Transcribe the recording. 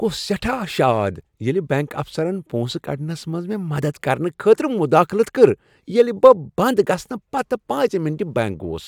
گوس سیٹھاہ شاد ییٚلہ بینک افسرن پونسہٕ كڈنس منز مےٚ مدد کرنہٕ خٲطرٕ مداخلت کٔر ییٚلہ بہٕ بند گژھنہٕ پتہٕ پانژھ مِنٹ بینک گوس